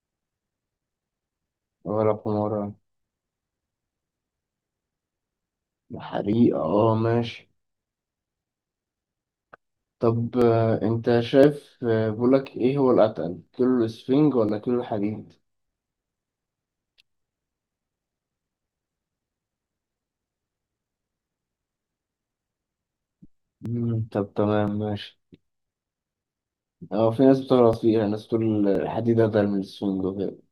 ولا حمارة حريقة اه ماشي طب آه، انت شايف آه، بقولك ايه هو الاتقل كيلو الاسفنج ولا كيلو الحديد مم، طب تمام ماشي اه في ناس بتغلط فيها ناس تقول الحديد اتقل من الاسفنج وكده